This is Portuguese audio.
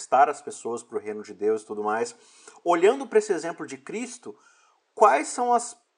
conquistar as pessoas para o reino de Deus e tudo mais? Olhando para esse exemplo de Cristo, quais são as